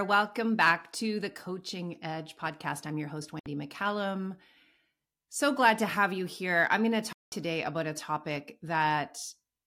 Welcome back to the Coaching Edge podcast. I'm your host, Wendy McCallum. So glad to have you here. I'm going to talk today about a topic that